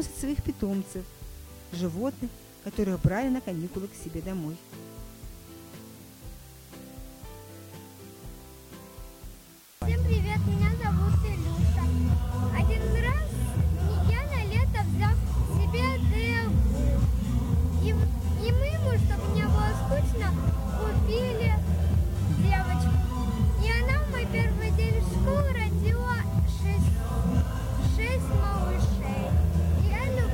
своих питомцев, животных, которых брали на каникулы к себе домой.